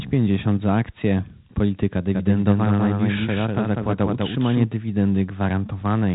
5,50 za akcję. Polityka dywidendowa na najbliższe lata zakłada utrzymanie dywidendy gwarantowanej.